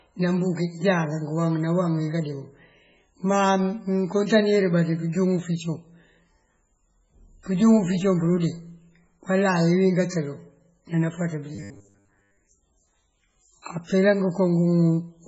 nambúki nënjá ngëwam ngëwam wí kajoo. Má mënkuntanir bá dí pëjúŋ ufincoŋ, pënjúŋ ufincoŋ pundee walay iwín katëlu ná nampaţu bëliyëng. Apelan ngënko ngun